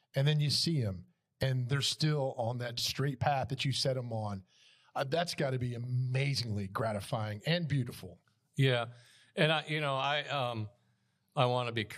and then you see them and they're still on that straight path that you set them on. Uh, that's got to be amazingly gratifying and beautiful. Yeah, and I, you know, I um, I want to be